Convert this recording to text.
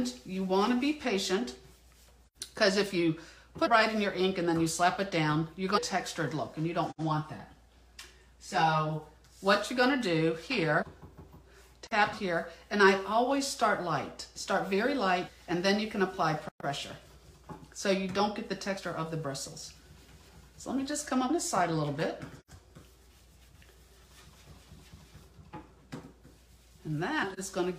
you want to be patient because if you put right in your ink and then you slap it down, you're going textured look and you don't want that. So what you're going to do here, tap here, and I always start light. Start very light, and then you can apply pressure. So you don't get the texture of the bristles. So let me just come up this side a little bit. And that is gonna